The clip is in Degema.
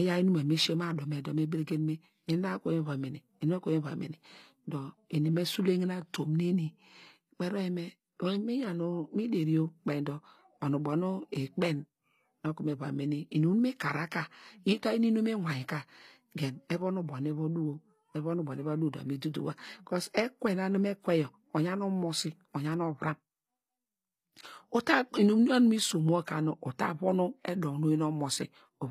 eyaw nu inum yor eya me sise mu adu me dor me beregen me ina okuveni nu eni me va mene dor eni me suvegine atomn neni kperi me, mi deri oo kpey dor ona ubo nu eni meva mene. Evon ubo na eva duw dor mi duduwa, kos ekue na nu me kwe yor oyan ovram oyan omosi, uta von ubo no okar` oyor nu oyi omosi